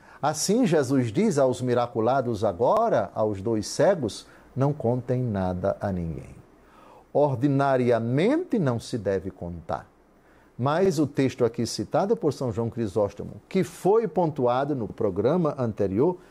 Assim Jesus diz aos miraculados agora, aos dois cegos, não contem nada a ninguém. Ordinariamente não se deve contar. Mas o texto aqui citado é por São João Crisóstomo, que foi pontuado no programa anterior,